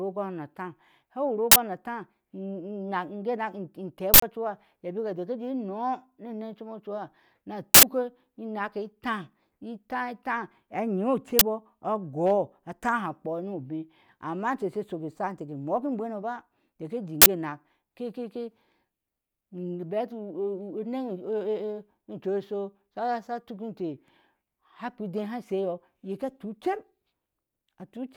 urogo hano a táá heu urogo hano afaa inaak ige naak intɛɛ bu cuha a dak a jee ne na neŋ coma cuha na tuk o inaake i toh itaa onyi ocebu aguú a tál ha akpu noɔ shɔɔ obee, amma inteh she shuk asha inteh ke muk iŋwɛno ba heji. ingeenak i bu heti u anaɔ ocu tu ucer a tu